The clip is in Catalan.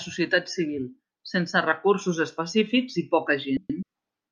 societat civil, sense recursos específics i poca gent.